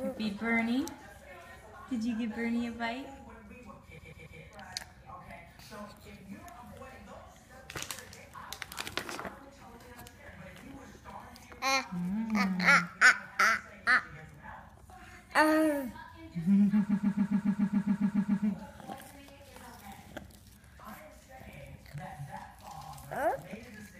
be Bernie. Did you give Bernie a bite? Mm.